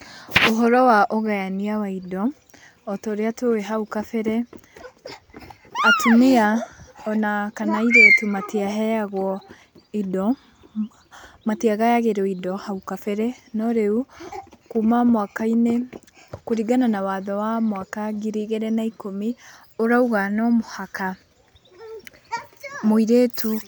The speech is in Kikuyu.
Ũhoro wa ũgayania wa indo o ta ũrĩa tũĩ hau kabere atumia ona kana airĩtu matiaheagwo indo matiagayagĩrwo indo hau kabere. No rĩu kuma mwaka-inĩ kũringana na watho wa mwaka wa ngiri igĩrĩ na ikũmi ũrauga no mũhaka, mũirĩtu